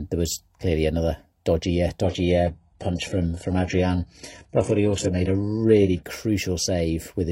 there was clearly another dodgy uh, dodgy uh, punch from from Adrian. But I thought he also made a really crucial save with